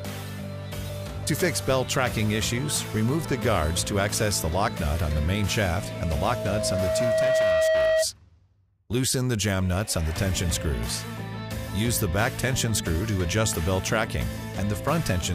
To fix belt tracking issues, remove the guards to access the lock nut on the main shaft and the lock nuts on the two tensioning screws. Loosen the jam nuts on the tension screws. Use the back tension screw to adjust the belt tracking and the front tension